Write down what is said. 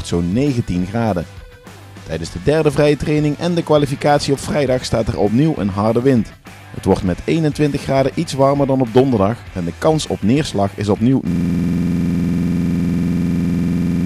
zo'n 19 graden. Tijdens de derde vrije training en de kwalificatie op vrijdag staat er opnieuw een harde wind. Het wordt met 21 graden iets warmer dan op donderdag en de kans op neerslag is opnieuw